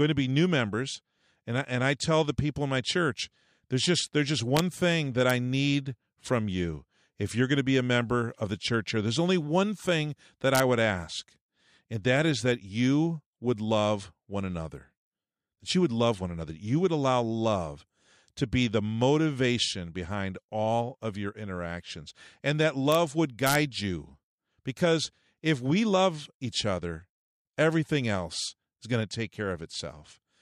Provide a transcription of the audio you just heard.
going to be new members. And I, and I tell the people in my church, there's just there's just one thing that I need from you if you're going to be a member of the church here. There's only one thing that I would ask, and that is that you would love one another. That you would love one another. You would allow love to be the motivation behind all of your interactions and that love would guide you. Because if we love each other, everything else is going to take care of itself.